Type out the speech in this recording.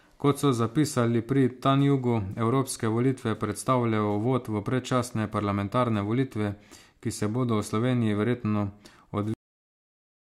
Kot so zapisali pri Tanjugu, evropske volitve predstavljajo uvod v predčasne parlamentarne volitve, ki se bodo v Sloveniji verjetno odvile